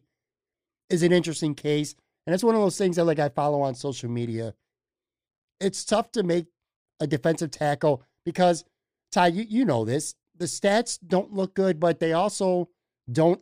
is an interesting case, and it's one of those things that like I follow on social media. It's tough to make a defensive tackle because Ty, you, you know this. The stats don't look good, but they also don't